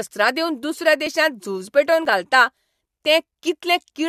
शस्त्रां दिवन दुसऱ्या देशांत झूज पेटोवन घालता तें कितलें